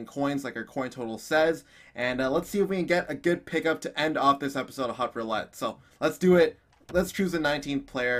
coins, like our coin total says. And uh, let's see if we can get a good pickup to end off this episode of HUT Roulette. So, let's do it let's choose the 19th player.